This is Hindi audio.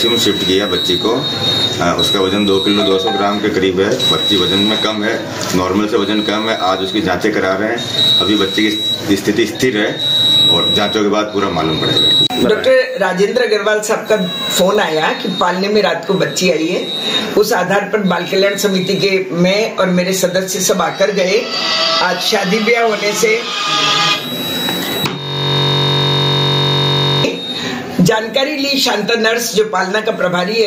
में शिफ्ट किया बच्ची को उसका वज़न दो किलो दो सौ ग्राम के करीब है बच्ची वज़न में कम है नॉर्मल से वज़न कम है आज उसकी जांचें करा रहे हैं अभी बच्ची की स्थिति स्थिर है और जांचों के बाद पूरा मालूम पड़ेगा डॉक्टर राजेंद्र अग्रवाल साहब का फोन आया कि पालने में रात को बच्ची आई है उस आधार पर बाल कल्याण समिति के मैं और मेरे सदस्य सब आकर गए आज शादी ब्याह होने से जानकारी ली शांता नर्स जो पालना का प्रभारी